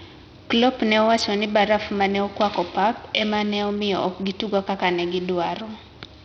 Klopp ne owacho ni baraf ma ne okwako pap ema ne omiyo ok gitugo kaka ne gidwaro.